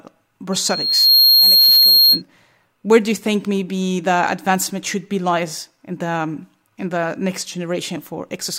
prosthetics and exoskeleton. Where do you think maybe the advancement should be lies in the um, in the next generation for